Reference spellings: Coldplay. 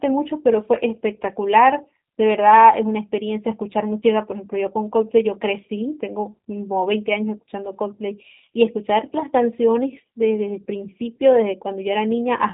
mucho, pero fue espectacular. De verdad, es una experiencia escuchar música. Por ejemplo, yo con Coldplay, yo crecí, tengo como 20 años escuchando Coldplay. Y escuchar las canciones desde el principio, desde cuando yo era niña hasta